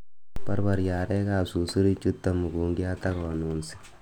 Borbori arekab susurichuton mukunkiat ak konunsi.